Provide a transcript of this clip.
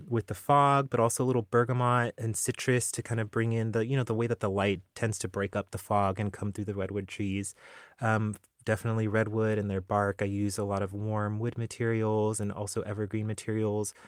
with the fog, but also a little bergamot and citrus to kind of bring in the you know the way that the light tends to break up the fog and come through the redwood trees. Um, definitely redwood and their bark. I use a lot of warm wood materials and also evergreen materials.